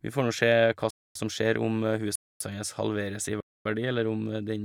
vi får nå se hva som skjer, om huset hans halveres i verdi eller om den